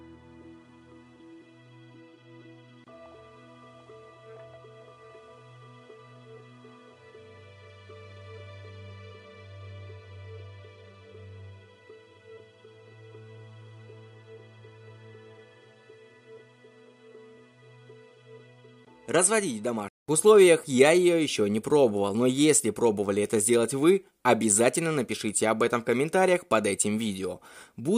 Разводить в домашних условиях я ее еще не пробовал, но если пробовали это сделать вы, обязательно напишите об этом в комментариях под этим видео. Буду